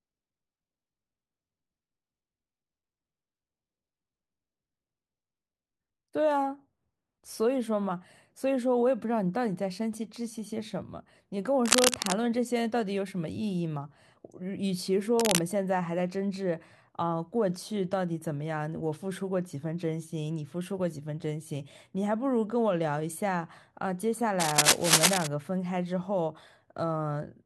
对啊，所以说嘛，所以说我也不知道你到底在生气窒息些什么。你跟我说谈论这些到底有什么意义吗？我与其说我们现在还在争执，啊、过去到底怎么样，我付出过几分真心，你付出过几分真心，你还不如跟我聊一下啊、接下来我们两个分开之后，嗯、